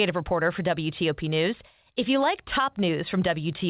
reporter for WTOP News. If you like top news from WTOP,